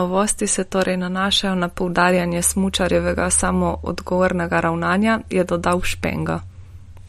novosti se torej nanašajo na poudarjanje smučarjevega samoodgovornega ravnanja, je dodal Špenga.